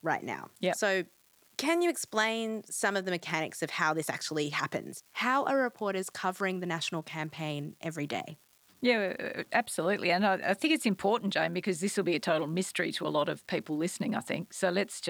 right now. Yeah. So can you explain some of the mechanics of how this actually happens? How are reporters covering the national campaign every day? Yeah, uh, uh, absolutely. And I, think it's important, Jane, because this will be a total mystery to a lot of people listening, I think. So let's